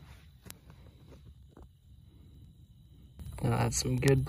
Now that's some good